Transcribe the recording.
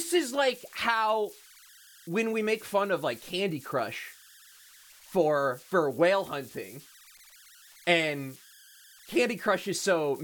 is like how when we make fun of like Candy Crush for for whale hunting and Candy Crush is so